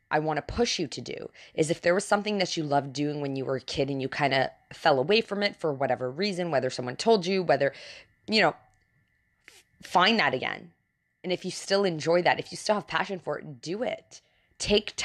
i want to push you to do is if there was something that you loved doing when you were a kid and you kind of fell away from it for whatever reason whether someone told you whether you know f- find that again and if you still enjoy that if you still have passion for it do it take